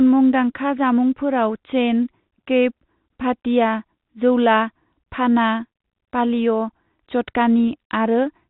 मुंदांखा जामुंफोराव chain, cap, भाटिया, जौला, फाना, पालिय', चटकानी आरो